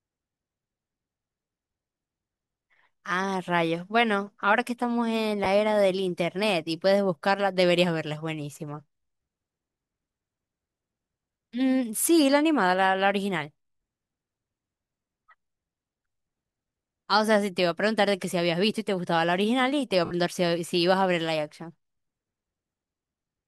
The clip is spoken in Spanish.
ah, rayos. Bueno, ahora que estamos en la era del internet y puedes buscarla, deberías verla, es buenísima. Mm, sí, la animada, la, la original. Ah, o sea, sí te iba a preguntar de que si habías visto y te gustaba la original y te iba a preguntar si, si ibas a ver la action.